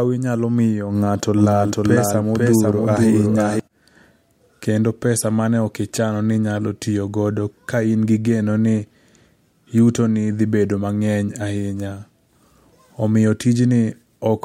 nyalo miyo ng'ato lal pesa modhuro ahinya. Kendo pesa mane ok ichano ni inyalo tiyo godo ka in gi geno ni yutoni dhi bedo maber ahinya. Omiyo tijni ok